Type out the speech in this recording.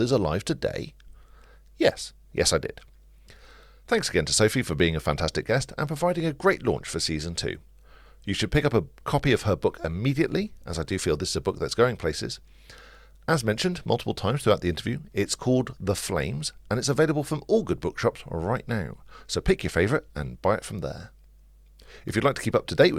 alive today? Yes, yes, I did. Thanks again to Sophie for being a fantastic guest and providing a great launch for season two. You should pick up a copy of her book immediately, as I do feel this is a book that's going places. As mentioned multiple times throughout the interview, it's called The Flames and it's available from all good bookshops right now. So pick your favourite and buy it from there. If you'd like to keep up to date